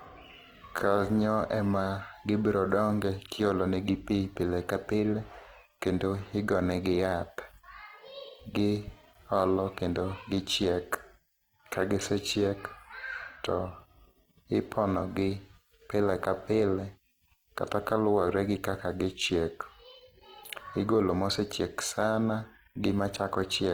Kanyo ema gibiro donge ka iolo negi pi pile ka pile, kendo igo negi yath. Giolo kendo gichiek ,kagisechiek, to iponogi pile ka pile, kata ka luwore gi kaka gichiek. Igolo mosechiek sana gi machako chiek,